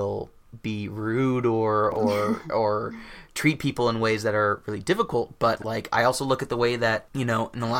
will be rude or or or treat people in ways that are really difficult but like i also look at the way that you know in the last